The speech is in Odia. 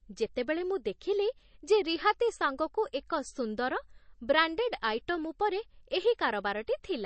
ଯେତେବେଳେ ମୁଁ ଦେଖିଲି ଯେ ରିହାତି ସାଙ୍ଗକୁ ଏକ ସୁନ୍ଦର, ବ୍ରାଣ୍ଡେଡ୍ ଆଇଟମ୍ ଉପରେ ଏହି କାରବାରଟି ଥିଲା।